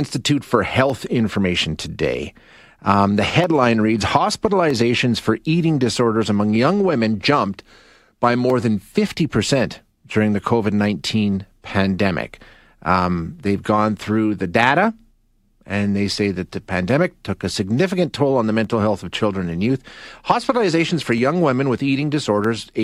Institute for Health Information today. Um, the headline reads Hospitalizations for eating disorders among young women jumped by more than 50% during the COVID 19 pandemic. Um, they've gone through the data and they say that the pandemic took a significant toll on the mental health of children and youth. Hospitalizations for young women with eating disorders